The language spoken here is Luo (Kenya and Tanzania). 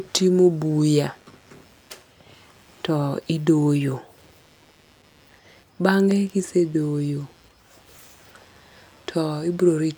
kotimo buya to idoyo. Bang'e kisedoyo, to ibiro